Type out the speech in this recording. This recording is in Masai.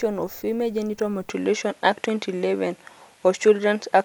of female genital mutilation act 2011 o children's